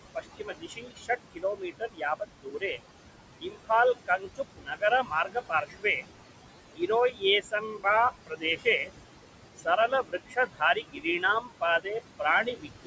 पश्चिमदिशि षट् किलोमीटर् यावत् दूरे इम्फाल् कङ्ग्चुप् नगरमार्गपार्श्वे इरोय्सेम्बाप्रदेशे सरलवृक्षधारिगिरीणां पादे प्राणिविज्ञान